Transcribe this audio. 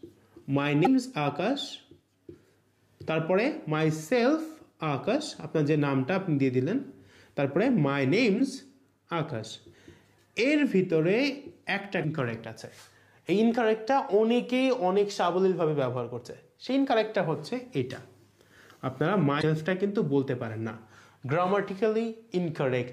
my name's আকাশ তারপরে my self আকাশ আপনার যে নামটা আপনি দিয়ে দিলেন তারপরে মাই নেমস আকাশ এর ভিতরে একটা ইনকারেক্ট আছে এই ইনকারেক্টটা অনেকেই অনেক সাবলীলভাবে ব্যবহার করছে সেই ইনকারেক্টটা হচ্ছে এটা আপনারা মাই সেলফটা কিন্তু বলতে পারেন না গ্রামাটিক্যালি ইনকারেক্ট